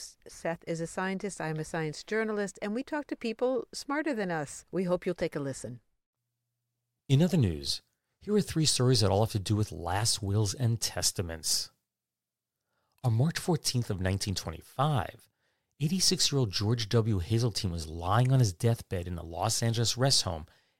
Seth is a scientist. I'm a science journalist, and we talk to people smarter than us. We hope you'll take a listen. In other news, here are three stories that all have to do with last wills and testaments. On March 14th of 1925, 86-year-old George W. Hazeltine was lying on his deathbed in a Los Angeles rest home